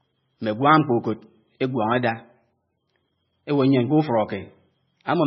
mmé gwáñá mkpóñkòd égwóñó édà, éwò ñyién k’ùfùróké, ámmò